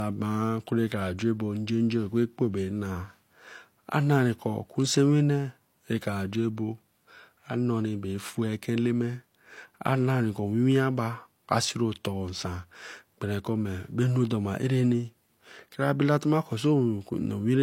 lama oku bra jo bonju, oku bio ju bo efu ekan elema anari ko pwiya ba a siri oten insan brekome ana doma areni kra bela tuna kor tome ewin